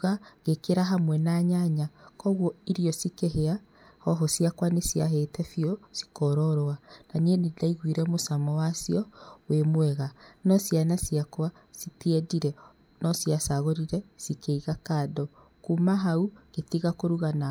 ngĩkĩra hamwe na nyanya koguo irio cikihia hoho ciakwa nĩciahite biu cikororoa. Na nĩ nindaiguire mũcamo wacio wĩmwega no ciana ciakwa citiendire, no ciacagũrire cikĩiga kando. Kuma hau ngĩtiga kũruga na